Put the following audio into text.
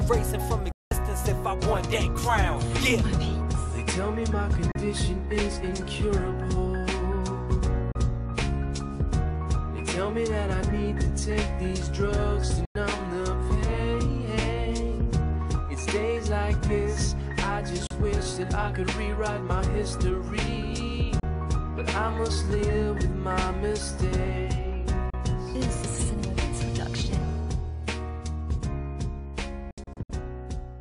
erase it from existence if I want that crown. Yeah. They tell me my condition is incurable. me that I need to take these drugs to numb the pain. It's days like this, I just wish that I could rewrite my history. But I must live with my mistakes.